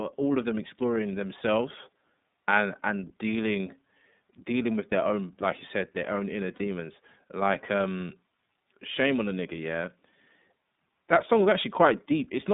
all of them exploring themselves, and and dealing, dealing with their own, like you said, their own inner demons. Like, um, shame on a nigga, yeah that song's actually quite deep. It's